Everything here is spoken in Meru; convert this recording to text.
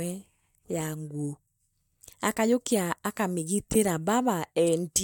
ya nguu. Akayukia akamigitira baba eendia